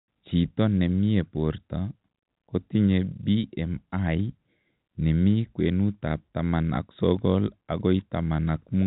chito nemyee porta kotinye BMI nimi kwenutab taman ak sogol agoi taman ak